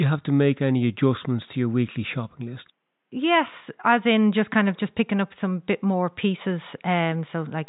you have to make any adjustments to your weekly shopping list? Yes, as in just kind of just picking up some bit more pieces, um, so like